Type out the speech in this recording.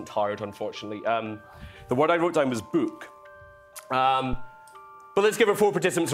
tired, unfortunately. Um, the word I wrote down was book. Um, well, let's give our four participants